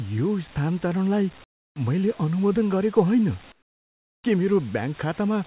यो स्थानान्तरणलाई मैले अनुमोदन गरेको होइन। के मेरो ब्याङ्क खातामा